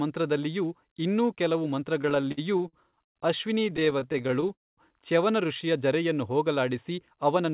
ಮಂತ್ರದಲ್ಲಿಯೂ, ಇನ್ನೂ ಕೆಲವು ಮಂತ್ರಗಳಲ್ಲಿಯೂ, ಅಶ್ವಿನೀದೇವತೆಗಳು ಚ್ಯವನಋಷಿಯ ಜರೆಯನ್ನು ಹೋಗಲಾಡಿಸಿ ಅವನನ್ನು